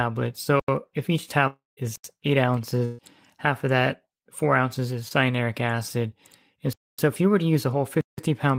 tablets. So, if each tablet is 8 ounces, half of that four ounces of cyanuric acid. And so, if you were to use a whole 50 pound